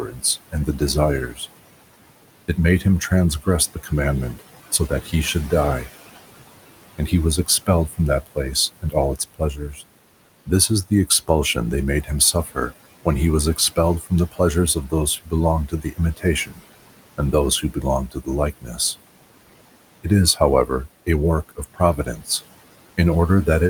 and the desires. It made him transgress the commandment so that he should die. And he was expelled from that place and all its pleasures. This is the expulsion they made him suffer when he was expelled from the pleasures of those who belong to the imitation and those who belong to the likeness. It is, however, a work of providence, in order that it